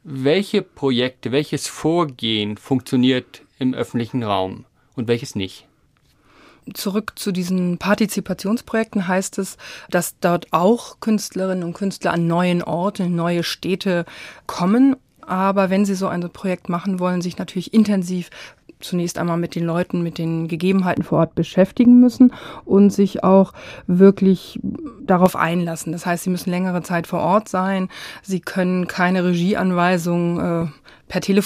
Welche Projekte, welches Vorgehen funktioniert im öffentlichen Raum und welches nicht? zurück zu diesen Partizipationsprojekten heißt es, dass dort auch Künstlerinnen und Künstler an neuen Orten, neue Städte kommen. Aber wenn sie so ein Projekt machen wollen, sich natürlich intensiv zunächst einmal mit den Leuten, mit den Gegebenheiten vor Ort beschäftigen müssen und sich auch wirklich darauf einlassen. Das heißt, sie müssen längere Zeit vor Ort sein, sie können keine Regieanweisungen äh, per Telefon